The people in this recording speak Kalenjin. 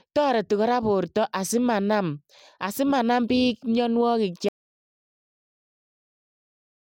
tareti porta sii manam piik mianwakik